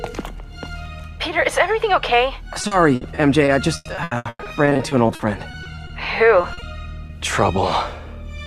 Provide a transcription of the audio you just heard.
Peter, is everything okay? Sorry, MJ, I just uh, ran into an old friend. Who? Trouble.